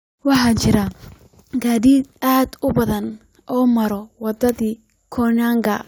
waxaa jira gaadiid aad u badan oo mara wadada koinange